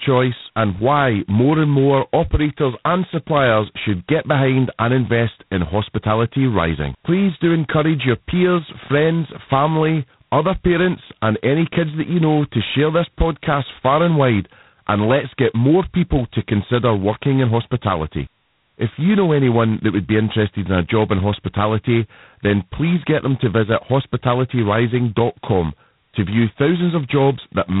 choice and why more and more operators and suppliers should get behind and invest in Hospitality Rising. Please do encourage your peers, friends, family, other parents, and any kids that you know to share this podcast far and wide and let's get more people to consider working in hospitality. If you know anyone that would be interested in a job in hospitality, then please get them to visit hospitalityrising.com to view thousands of jobs that